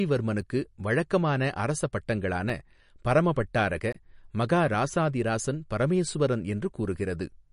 பிரிதிவிவர்மனுக்கு வழக்கமான அரச பட்டங்களான பரம பட்டாரக மகாராசாதிராசன் பரமேசுவரன் என்று கூறுகிறது.